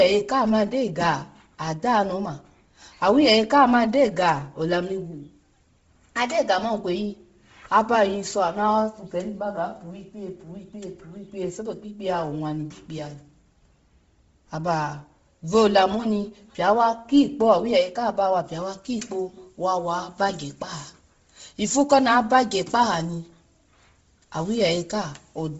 kamani gyoga ada oni oma awiyeye kamani dega oleni-adega ma kweyi aba yiso anawa suseni ba ga puwi kpiye, puwi eiye. puwi piye, sobo kpi kpiye ha wo onwa ni bikpiye hani aba valamuhoni proba kikpa awiyeye ka bawa biowa kikpawa bagya kpaha ifu koni abagya kpaha ni, awiyeye kaha, oda